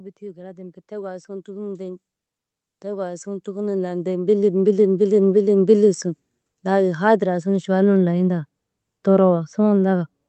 tii ka garaa tiŋ tek «hesitation» aasuŋun trubunun laa tiŋ bee mbillit, mbillit, mbillit sun laatiŋ haadir aasuŋ chuwal nun layin taani, toroo suŋun laka,